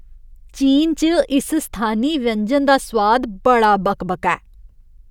चीन च इस स्थानी व्यंजन दा सोआद बड़ा बकबका ऐ।